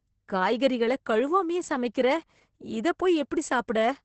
காய்கறிகள கழுவாமையே சமைக்கிற, இதப் போய் எப்படி சாப்பிட